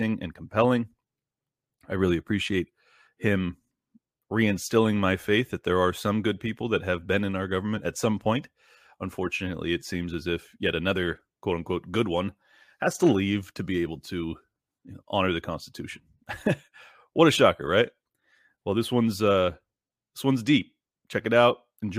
and compelling. I really appreciate him reinstilling my faith that there are some good people that have been in our government at some point. Unfortunately, it seems as if yet another quote unquote good one has to leave to be able to you know, honor the Constitution. what a shocker, right? Well, this one's uh this one's deep. Check it out.